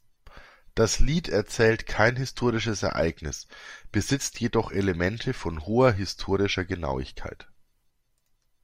Das Lied erzählt kein historisches Ereignis, besitzt jedoch Elemente von hoher historischer Genauigkeit.